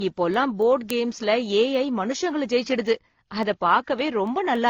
இப்போல்லாம் போர்டு கேம்ஸ்ல ஏ.ஐ. மனுஷங்கள ஜெயிச்சிடுது, அதை பார்க்கவே ரொம்ப நல்லா